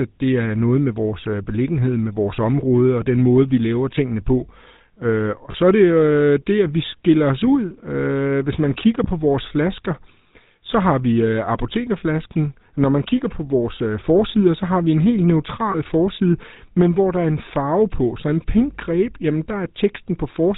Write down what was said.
at det er noget med vores øh, beliggenhed, med vores område og den måde, vi laver tingene på. Øh, og så er det øh, det, at vi skiller os ud. Øh, hvis man kigger på vores flasker, øh, så har vi øh, apotekerflasken. Når man kigger på vores øh, forsider, så har vi en helt neutral forside, men hvor der er en farve på. Så en pink greb, jamen der er teksten på forsiden,